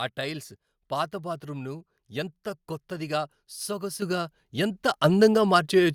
ఆ టైల్స్ పాత బాత్రూమ్ను ఎంత కొత్తదిగా, సొగసుగా, ఎంత అందంగా మార్చాయో